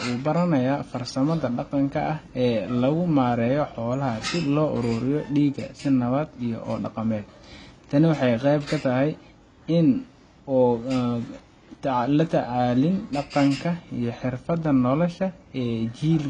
uu baranayaa farsamada dhaqanka ah ee lagu maareeyo xoolaha iyo sida loo ururiyo dhiigga si nabad ah oo dhaqameed. Tani waa qayb katahy in la tacliinta dhaqanka iyo xirfadaha nolosha ee jiilka